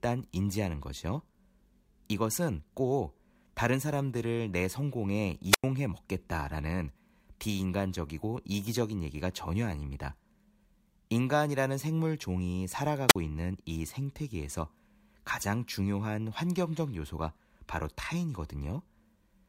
인지하는 거죠. 이것은 꼭 다른 사람들을 내 성공에 이용해 먹겠다라는 비인간적이고 이기적인 얘기가 전혀 아닙니다. 인간이라는 생물 종이 살아가고 있는 이 생태계에서 가장 중요한 환경적 요소가 바로 타인이거든요.